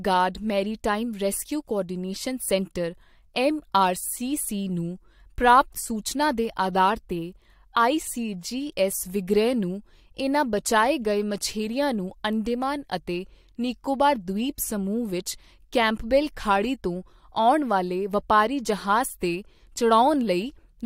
Guard maritime rescue coordination centre MRCC. ਨੂੰ ਪ੍ਰਾਪਤ ਸੂਚਨਾ ਦੇ ਆਧਾਰ ਤੇ, ਆਈਸੀਜੀਐੱਸ ਵਿਗ੍ਰਹ ਨੂੰ ਇਨ੍ਹਾਂ ਬਚਾਏ ਗਏ ਮਛੇਰਿਆਂ ਨੂੰ ਅੰਡੇਮਾਨ ਅਤੇ ਨਿਕੋਬਾਰ ਦ੍ਵੀਪ ਸਮੂਹ ਵਿੱਚ ਕੈਂਪਬੈਲ ਖਾੜੀ ਤੋਂ ਆਉਣ ਵਾਲੇ ਵਪਾਰੀ ਜਹਾਜ਼ ਤੇ ਚੜਾਉਣ ਲਈ